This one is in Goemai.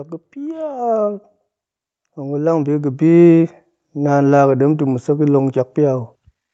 ga̱pia tong ga̱ lang bi ga̱ bi naan laga̱ demto ma̱sek long tiakpia oh